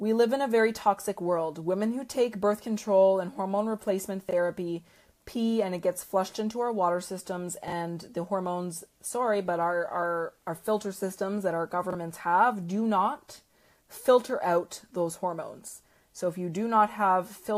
We live in a very toxic world. Women who take birth control and hormone replacement therapy pee and it gets flushed into our water systems and the hormones, sorry, but our, our, our filter systems that our governments have do not filter out those hormones. So if you do not have